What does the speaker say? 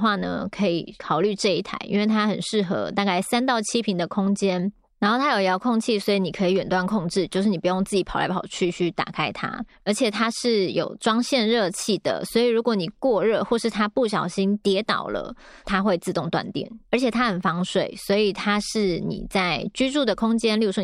话呢，可以考虑这一台，因为它很适合大概三到七平的空间。然后它有遥控器，所以你可以远端控制，就是你不用自己跑来跑去去打开它。而且它是有装线热器的，所以如果你过热或是它不小心跌倒了，它会自动断电。而且它很防水，所以它是你在居住的空间，例如说